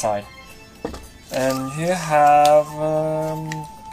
inside and here have um, can